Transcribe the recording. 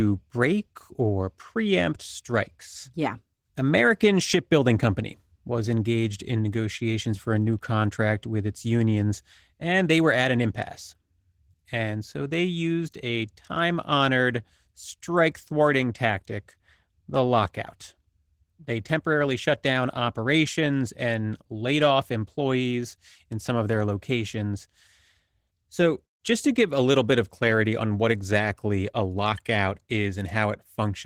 break or preempt strikes. Yeah. American Shipbuilding Company was engaged in negotiations for a new contract with its unions, and they were at an impasse. And so they used a time honored strike thwarting tactic, the lockout. They temporarily shut down operations and laid off employees in some of their locations. So, just to give a little bit of clarity on what exactly a lockout is and how it functions